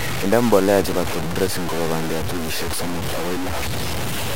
Inde mbolea chebo top dressing kobo bandiat weekishek 3 agoi lo